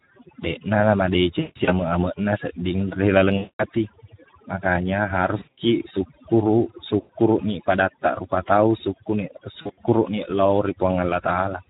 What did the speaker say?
deqna namadeceng siameq-ameqna sedding ri laleng ati makanya haruskiq sukkuruq sukkuruqmiq padatta rupa tau sukkuqni- sukkuruqniq lao ri puang allah ta allah